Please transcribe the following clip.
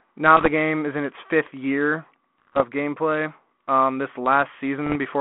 now the game is in its fifth year of gameplay. Um, this last season, before